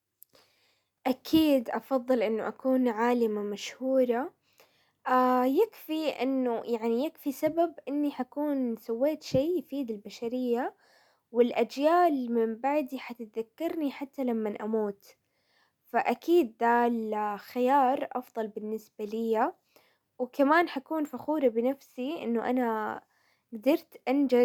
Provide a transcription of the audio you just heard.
اكيد افضل انه اكون عالمة مشهورة، يكفي انه يعني- يكفي سبب اني حكون سويت شي يفيد البشرية، والاجيال من بعدي حتتذكرني حتى لمن اموت، فاكيد دا خيار افضل بالنسبة ليا، وكمان حكون فخورة بنفسي انه انا قدرت انجز